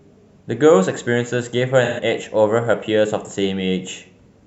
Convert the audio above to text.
the girl's experiences gave her an edge over her peers of the same age